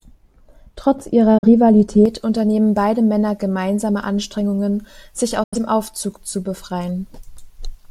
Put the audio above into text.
Trotz ihrer Rivalität unternehmen beide Männer gemeinsame Anstrengungen, sich aus dem Aufzug zu befreien.